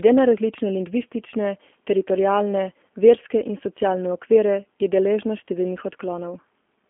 Glede na različne lingvistične, teritorialne, verske in socialne okvire je deležna številnih odklonov.